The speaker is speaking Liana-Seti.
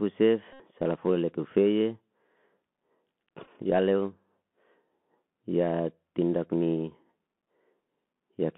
salafoli kufeye, ya lew, ya tindakni ya